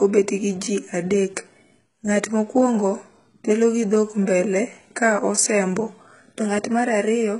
obet gi ji adek, ngát mokwong telo gi dhok mbele ka osembo. To ngát mar ariyo